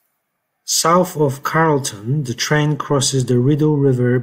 South of Carleton, the train crosses the Rideau River